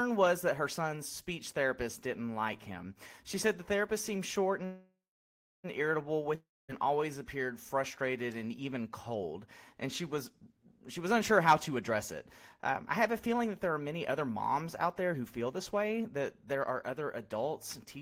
was that her son's speech therapist didn't like him. She said the therapist seemed short and irritable with and always appeared frustrated and even cold, and she was she was unsure how to address it. Um, I have a feeling that there are many other moms out there who feel this way, that there are other adults,